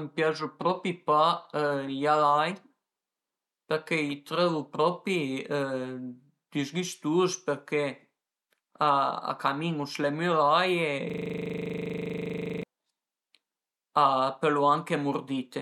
m'piazu propi pa i aragn përché i trövu propi disgüstus përché a camin-u s'le müraie a pölu anche murdite